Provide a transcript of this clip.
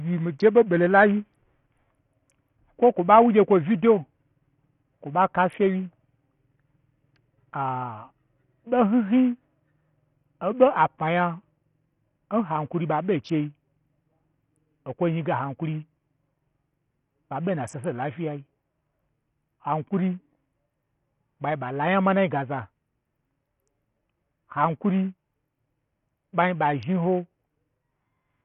mii je ɓo ɓolo lai, kwo kwo ɓa wu ngye lawo uyi do kwo ɓa ka fyewyi, aa, ɓo hnyin hnyin, oɓo apma nya, n hankwri ɓa ɓe n chei, okwo nu zhni ge hankuri, ɓa ɓe n na sesen la fyiyai, han kura ɓai ɓa la nya manai gaza, hankwri ɓai ɓa zhni ho